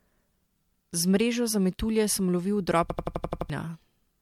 Z mrežo za metulje sem lovil drobce